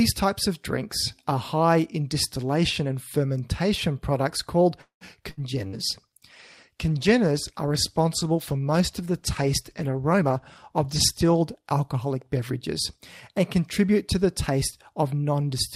types of drinks are high in distillation and fermentation products called congeners. Congeners are responsible for most of the taste and aroma of distilled alcoholic beverages and contribute to the taste of non distilled